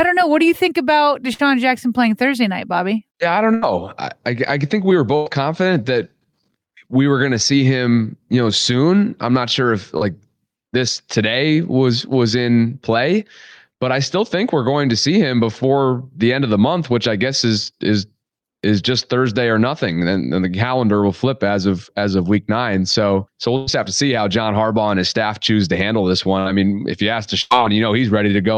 don't know. What do you think about DeSean Jackson playing Thursday night, Bobby? Yeah, I don't know. I, I, I think we were both confident that we were going to see him, you know, soon. I'm not sure if like this today was was in play, but I still think we're going to see him before the end of the month, which I guess is is is just Thursday or nothing. And, then the calendar will flip as of as of week nine. So so we'll just have to see how John Harbaugh and his staff choose to handle this one. I mean, if you ask DeSean, you know he's ready to go